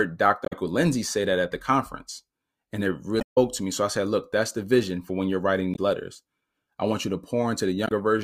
Dr. Michael Lindsey say that at the conference, and it really spoke to me. So I said, Look, that's the vision for when you're writing letters. I want you to pour into the younger version